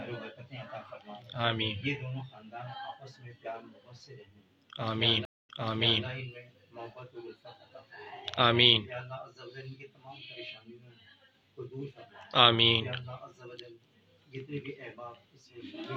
خیر و برکتیں عطا فرمائیں آمین یہ دونوں خاندان آپس میں پیار محبت سے رہیں آمین ان میں محبت و لطف عطا آمین یا اللہ عز و جل کی تمام پریشانیوں کو دور فرمائیں آمین یا اللہ عز و جل جتنے بھی احباب اس میں شامل